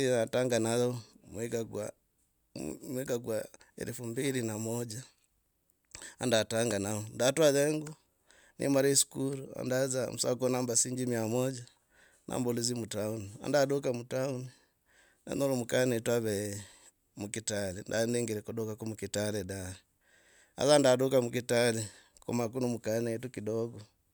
hio natanga nayo mwika, mwika kwa elfu mbiri na moja andatanga nayo. Ndatura dzi hengo nemare skulu, ndaza musakuru niyamba dzishingi mia moja nambola nzi mutown. Handaduka mutown nenyora mkanetu ave mukitale ndali nengiri kudukaka mukitale dave. Haza ndaduka mukitale kumako na mkanaetu kidogo